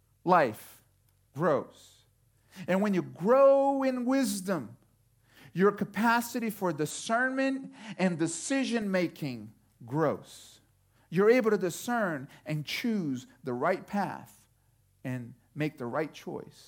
life grows. And when you grow in wisdom, your capacity for discernment and decision making grows. You're able to discern and choose the right path and make the right choice.